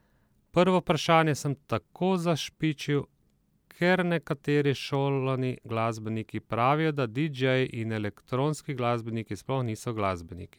Prvo vprašanje sem tako zašpičil, ker nekateri šolani glasbeniki pravijo, da didžeji in elektronski glasbeniki sploh niso glasbeniki.